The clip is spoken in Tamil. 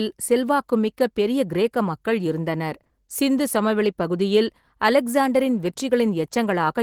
செல்வாக்குமிக்க, பெரிய கிரேக்க மக்கள் இருந்தனர், சிந்து சமவெளிப் பகுதியில் அலெக்சாண்டரின் வெற்றிகளின் எச்சங்களாக